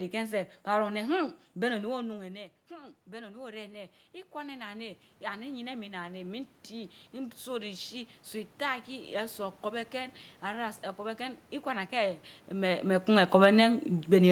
iken sef behbaa ruun eneh huh! bereh onii weh onun eneh huh! beneh onii weh oreh eneh ihwana nnan neh and iyineh mii nnan neh min tii nso rishii sor itaa kii eso ekorb eken ara ekorb eken ikwana keh eeh meeh kun ekorb enen behni